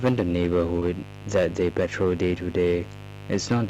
given the neighbourhood that they patrol day to day it's not